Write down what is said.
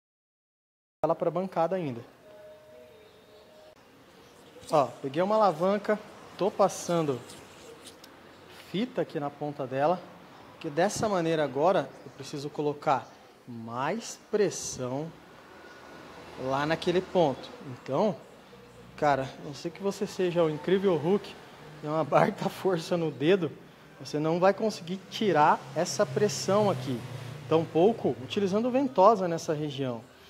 ela para a bancada ainda. Ó, peguei uma alavanca, tô passando fita aqui na ponta dela, porque dessa maneira agora eu preciso colocar mais pressão lá naquele ponto. Então, cara, não sei que você seja o incrível Hulk, dê uma barta força no dedo, você não vai conseguir tirar essa pressão aqui tampouco utilizando ventosa nessa região.